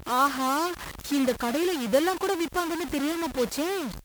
ஆஹா! இந்தக் கடையில இதெல்லாம் கூட விப்பாங்கன்னுத் தெரியாமப் போச்சே!